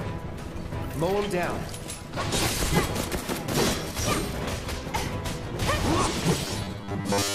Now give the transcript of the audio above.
Mole him down.